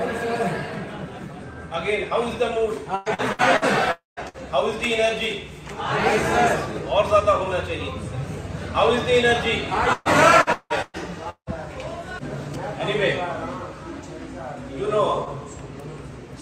Again, how is the mood? How is the energy? और ज्यादा होना चाहिए How is the energy? Anyway, you know,